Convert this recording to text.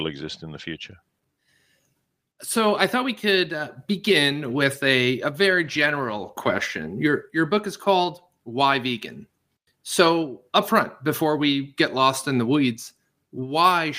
exist in the future. So I thought we could uh, begin with a, a very general question. Your your book is called Why Vegan. So up front, before we get lost in the weeds, why